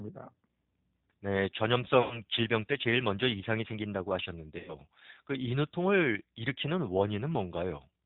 됩니다. 네, 전염성 질병 때 제일 먼저 이상이 생긴다고 하셨는데요. 그 인후통을 일으키는 원인은 뭔가요?